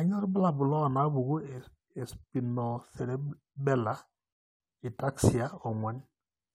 Kainyio irbulabul onaapuku eSpinocerebellar eataxia ong'uan?